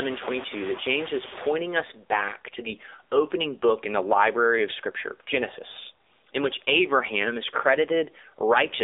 and 22 that James is pointing us back to the opening book in the library of Scripture, Genesis, in which Abraham is credited